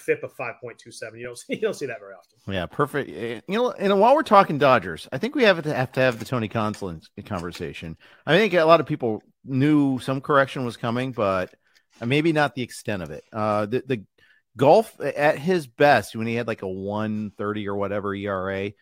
FIP of five point two seven. You don't see, you don't see that very often. Yeah, perfect. Eh, you know, and while we're talking Dodgers, I think we have to have to have the Tony Gonsolin conversation. I think a lot of people knew some correction was coming, but maybe not the extent of it. Uh, the, the golf at his best when he had like a 130 or whatever ERA,